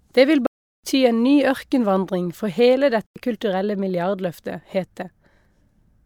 Det vil bety en ny ørkenvandring for hele dette kulturelle milliardløftet, het det.